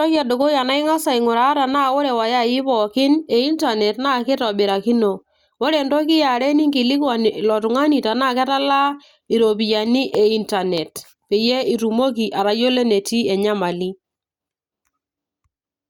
entoki edukuya nang'as ai ng'uraa iwayai pooki e internet naa kitobirakino, ore entoki eyare ninkilikuan ilo tung'ani tenaa keta laa iropiyiani e internet peyie itumoki atayiolo enetii enyamali.